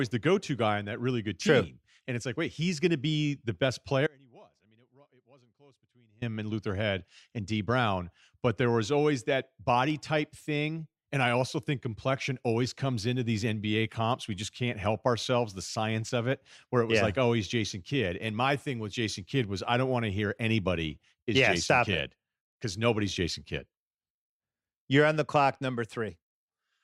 the go to guy in that really good team. True. And it's like, wait, he's going to be the best player, him and Luther Head and Dee Brown, but there was always that body type thing. And I also think complexion always comes into these NBA comps. We just can't help ourselves, the science of it, where it was yeah. like, oh, he's Jason Kidd. And my thing with Jason Kidd was I don't want to hear anybody is yeah, Jason Kidd because nobody's Jason Kidd. You're on the clock, number three.